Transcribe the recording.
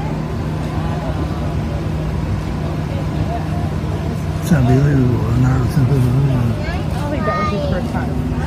It's unbelievable. Nervous unbelievable.